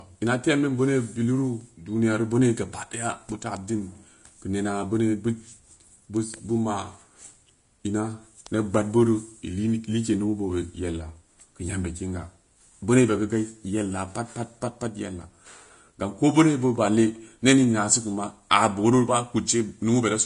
ina teu ammi boo nau biliru duniyaru boo nau gabadaya beu teu habduri keu nena boone bid beu ma in neb gbaad beu ru in lim like numu bobe yella keu nyambe kinga boonau be yeu dai yella pat-pat-pat-pat yella gain ken boo neu boo bale ne ning a booruri ma kudce rumu be dasin